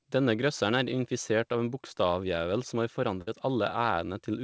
Denne grøsseren er infisert av en bokstavdjevel som har forandret alle "æ"-ene til